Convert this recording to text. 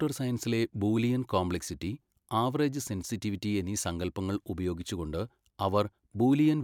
സയൻസിലെ Boolean complexity, average sensitivity എന്നീ സങ്കൽപ്പങ്ങൾ ഉപയോഗിച്ചുകൊണ്ട് അവർ